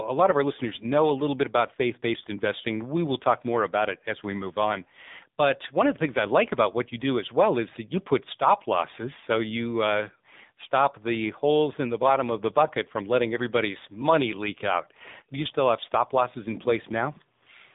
a lot of our listeners know a little bit about faith based investing. We will talk more about it as we move on. But one of the things I like about what you do as well is that you put stop losses. So you uh, stop the holes in the bottom of the bucket from letting everybody's money leak out. Do you still have stop losses in place now?